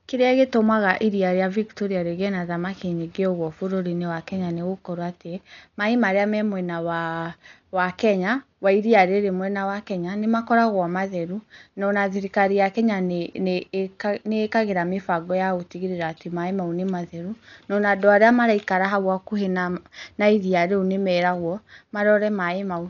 Kĩrĩa gĩtũmaga iria rĩa Victoria rĩgĩe na thamaki nyingĩ ũguo bũrũri~inĩ wa Kenya nĩgũkorwo atĩ maaĩ marĩa me mwena wa Kenya wa iria riria mwenya wa Kenya nĩ makoragwo matheru. Na ona thirikari ya Kenya nĩ ĩkagira mĩbango ya gũtigĩrĩra atĩ maaĩ mau nĩ matheru na ona andũ arĩa maraikara hau hakuhi na iria rĩu nĩ meragwo marore maaĩ mau.